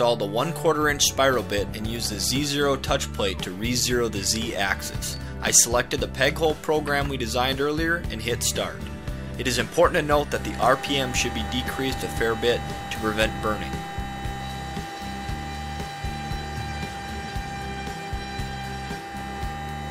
a 1 4 inch spiral bit and used the Z0 touch plate to re-zero the Z axis. I selected the peg hole program we designed earlier and hit start. It is important to note that the RPM should be decreased a fair bit to prevent burning.